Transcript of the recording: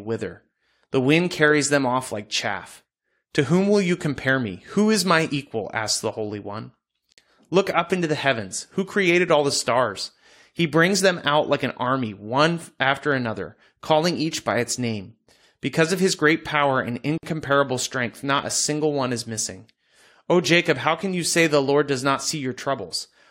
wither. The wind carries them off like chaff. To whom will you compare me? Who is my equal? asks the Holy One. Look up into the heavens. Who created all the stars? He brings them out like an army, one after another, calling each by its name. Because of his great power and incomparable strength, not a single one is missing. O Jacob, how can you say the Lord does not see your troubles?